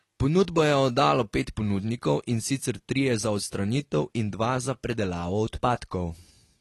Ponudbo je oddalo pet ponudnikov, in sicer trije za odstranitev in dva za predelavo odpadkov.